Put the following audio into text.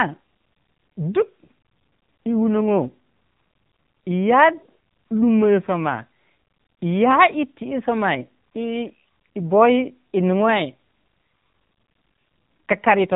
duk yi wunon go ya lummmo wi soma, ya yir ti yi somai yiboi ningoi or kakari